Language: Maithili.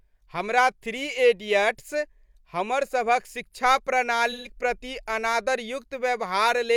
हमरा "थ्री इडियट्स" हमरसभक शिक्षा प्रणालीक प्रति अनादरयुक्त व्यवहार